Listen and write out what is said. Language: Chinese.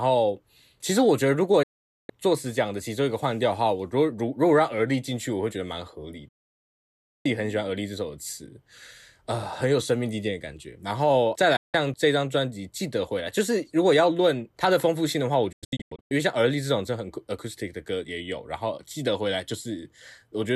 后其实我觉得，如果作词讲的其中一个换掉的话，我如果如如果让《而立》进去，我会觉得蛮合理的，己很喜欢《而立》这首词。呃，很有生命力点的感觉。然后再来像这张专辑《记得回来》，就是如果要论它的丰富性的话，我觉得是有的，因为像《而立》这种这很 acoustic 的歌也有。然后《记得回来》就是我觉得